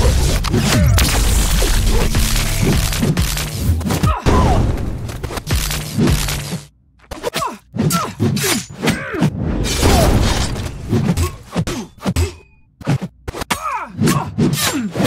Yeah.